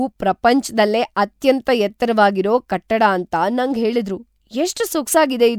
ಪ್ರಪಂಚ್ದಲ್ಲೇ ಅತ್ಯಂತ ಎತ್ತರವಾಗಿರೋ ಕಟ್ಟಡ ಅಂತ ನಂಗ್ ಹೇಳಿದ್ರು. ಎಷ್ಟ್‌ ಸೊಗ್ಸಾಗಿದೆ